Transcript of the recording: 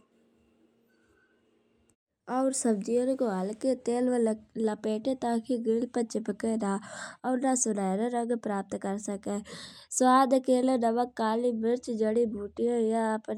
और सब्जियन को हलके तेल में लपेटे ताकि ग्रिल पे चिपके ना। और ना सुनारो रंग प्राप्त कर सके। स्वाद के एलाए नमक काली मिर्च जड़ी बूटीया या अपनी